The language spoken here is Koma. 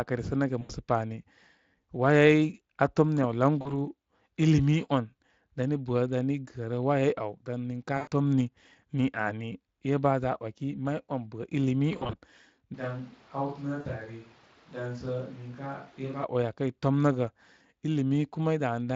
akə resənəgə musə pa ani wayayi atemni áw laŋguru ilimi on dan i ɓa dan i gərə wayayi áw dan niŋkəaa tomni. Ni ani ébə aa za aa ‘waki. May on bə ilimi on dan hawtə nétə ari dan sə niŋkə ébə aa ‘way akəy tomnəgə. Ilimi kuma i danədan